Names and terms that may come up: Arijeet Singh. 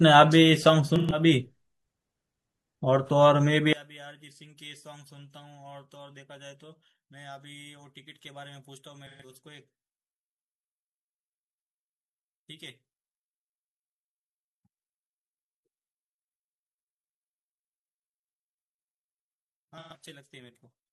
आप भी सॉन्ग सुनो अभी और तो और मैं भी अभी अरिजीत सिंह के सॉन्ग सुनता हूँ और तो और देखा जाए तो मैं अभी वो टिकट के बारे में पूछता हूँ मेरे दोस्त को एक ठीक है हाँ अच्छे लगते हैं मेरे को